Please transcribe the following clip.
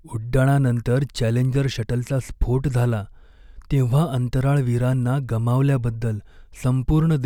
उड्डाणानंतर Challenger शटलचा स्फोट झाला तेव्हा अंतराळवीरांना गमावल्याबद्दल संपूर्ण